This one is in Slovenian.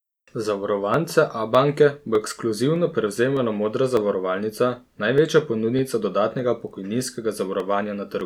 Zavarovance Abanke bo ekskluzivno prevzemala Modra zavarovalnica, največja ponudnica dodatnega pokojninskega zavarovanja na